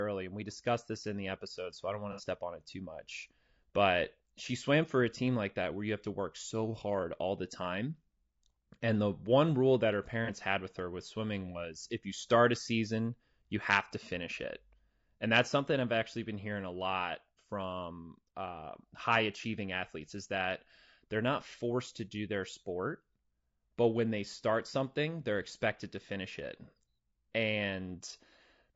early, and we discussed this in the episode, so I don't want step on it too much. But she swam for a team like that where you have to work so hard all the time. And the one rule that her parents had with her with swimming was if you start a season, you have to finish it. And that's something I've actually been hearing a lot from uh, high achieving athletes is that they're not forced to do their sport, but when they start something, they're expected to finish it. And